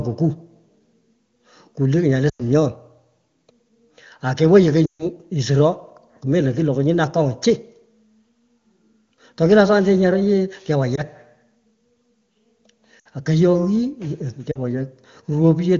ko ku kuliko nya le sumyon, akewoyokoi suro, kumelo kilokoi nyini le akang’o chik atokilak nyara aswanete yee kewayak, aa kayoyi kewayak. Ropiyen